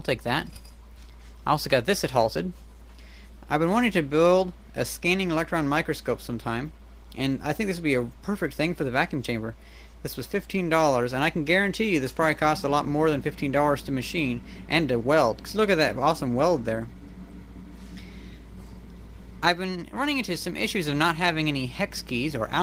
take that. I also got this at Halted. I've been wanting to build a scanning electron microscope sometime, and I think this would be a perfect thing for the vacuum chamber. This was $15, and I can guarantee you this probably cost a lot more than $15 to machine and to weld, because look at that awesome weld there. I've been running into some issues of not having any hex keys or